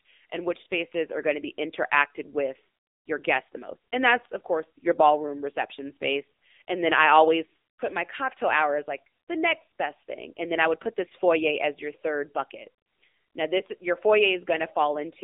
and which spaces are going to be interacted with your guests the most? And that's, of course, your ballroom reception space. And then I always put my cocktail hour as like the next best thing. And then I would put this foyer as your third bucket. Now, this, your foyer is going to fall